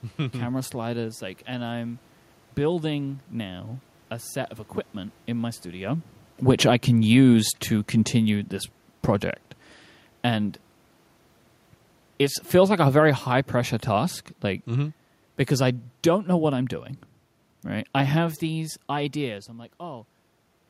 camera sliders, like, and I'm building now a set of equipment in my studio which I can use to continue this project. And it feels like a very high pressure task, like mm-hmm. because I don't know what I'm doing. Right? I have these ideas. I'm like, oh,